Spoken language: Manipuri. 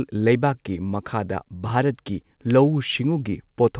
ꯂꯩꯕꯥꯛꯀꯤ ꯃꯈꯥꯗ ꯚꯥꯔꯠꯀꯤ ꯂꯧꯎ ꯁꯤꯡꯎꯒꯤ ꯄꯣꯠꯊꯣꯛ